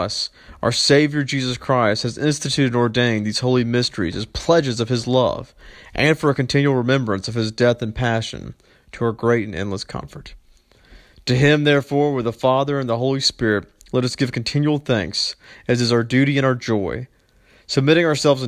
us, our Savior Jesus Christ has instituted and ordained these holy mysteries as pledges of his love, and for a continual remembrance of his death and passion, to our great and endless comfort. To him, therefore, with the Father and the Holy Spirit, let us give continual thanks, as is our duty and our joy, submitting ourselves